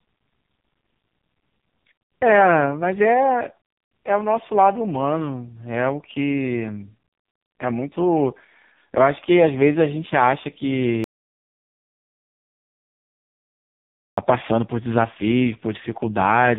É, mas é, é o nosso lado humano, é o que é muito. Eu acho que às vezes a gente acha que tá passando por desafios, por dificuldades.